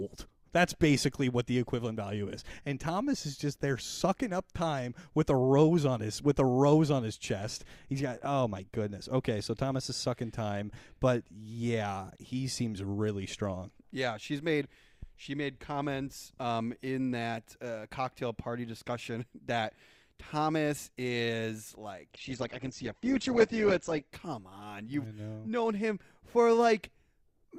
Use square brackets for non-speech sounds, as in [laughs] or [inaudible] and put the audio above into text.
gold. That's basically what the equivalent value is. And Thomas is just there sucking up time with a rose on his with a rose on his chest. He's got oh my goodness. Okay, so Thomas is sucking time, but yeah, he seems really strong. Yeah, she's made she made comments um, in that uh, cocktail party discussion [laughs] that Thomas is like she's like I can see a future with you. It's like come on, you've know. known him for like